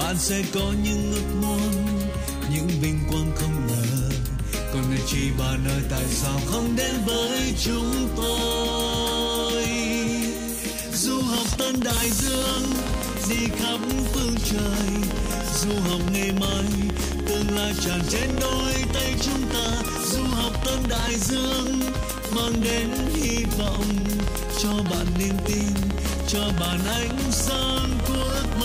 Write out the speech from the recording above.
bạn sẽ có những ước muốn những vinh quang không ngờ còn người chi bạn ơi tại sao không đến với chúng tôi ơn đại dương đi khắp phương trời du học ngày mai tương lai tràn trên đôi tay chúng ta du học tân đại dương mang đến hy vọng cho bạn niềm tin cho bạn ánh sáng của ước